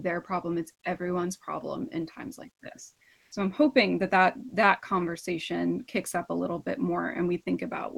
their problem, it's everyone's problem in times like this. So I'm hoping that that, that conversation kicks up a little bit more and we think about